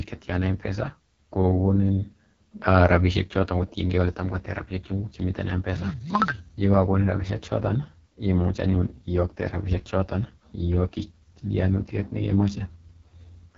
che tyana en M-Pesa ko kogonin rabishek choto kotienge kole tam koata rabishek chetindoi en M-Pesa, ye kagonin rabishek choton imuch eanyun iyokte rabishek choton iyoki tilyanutiet ne kemoche.